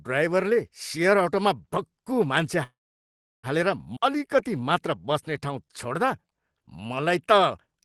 ड्राइभरले सेयर अटोमा भक्कु मान्छे हालेर अलिकती मात्र बस्ने ठाउँ छोड्दा मलाई त